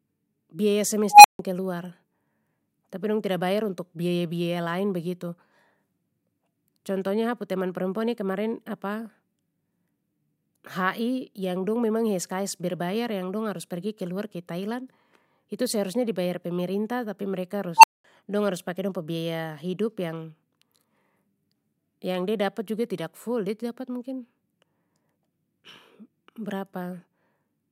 Biaya semester keluar, tapi dong tida bayar untuk bayar biaya biaya lain begitu, contohnya ha pu teman perempuan ni kemarin hi yang dong memang sks berbayar yang dong harus pergi keluar ke thailand itu seharusnya dibayar pemerintah tapi mereka harus dong harus pake dong pu biaya hidup yang, yang de di dapat juga tidak ful, de dapat mungkin.